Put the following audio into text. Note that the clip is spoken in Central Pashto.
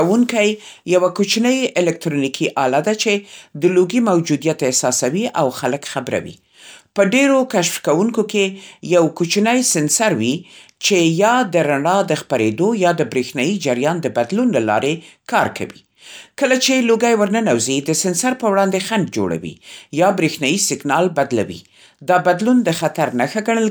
کوونکی یوه کوچنۍ الکترونیکي آله ده چې د لوګي موجودیت احساسوي او خلک خبروي. په ډېرو کشف کوونکو کې یو کوچنی سینسر وي چې یا د رڼا د خپرېدو یا د برېښنايي جریان بدلون له لارې کار کوي. کله چې لوګی ورننوزي، د سینسر پر وړاندې خنډ جوړوي یا برېښنايي سیګنال بدلوي. دا بدلون د خطر نښه ګڼل